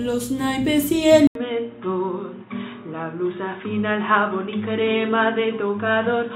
los naipes y el mentón la blusa fina, el jabón y crema de tocador.